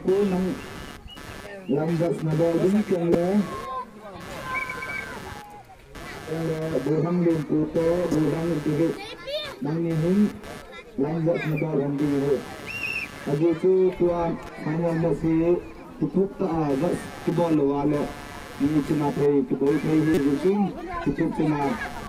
ng Lamdas na boarding kung la. Pero buhang limpo to, buhang tigit. Nangihin, Lamdas na boarding ito. Adu tu tuan hanya masih tutup tak azas kebal wala ni cuma thay keboi thay ni jitu tutup cuma